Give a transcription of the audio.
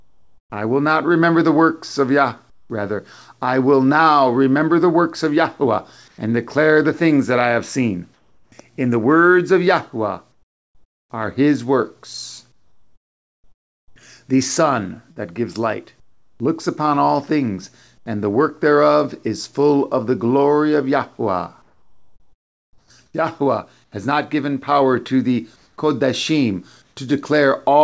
I will not remember the works of Yah, rather, I will now remember the works of Yahweh and declare the things that I have seen. In the words of Yahweh are his works. The sun that gives light, looks upon all things, and the work thereof is full of the glory of Yahweh. Yahweh has not given power to the Kodashim to declare